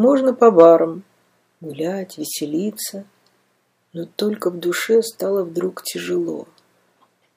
можно по барам гулять, веселиться. Но только в душе стало вдруг тяжело.